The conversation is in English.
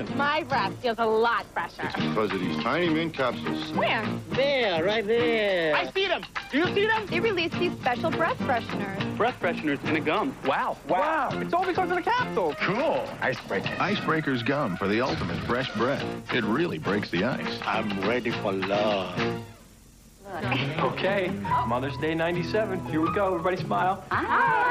My breath feels a lot fresher. It's because of these tiny mint capsules. Where? There, right there. I see them. Do you see them? They release these special breath fresheners. Breath fresheners in a gum. Wow. Wow. wow. It's all because of the capsule. Cool. Icebreaker. Icebreaker's gum for the ultimate fresh breath. It really breaks the ice. I'm ready for love. okay, Mother's Day 97. Here we go. Everybody smile. Hi.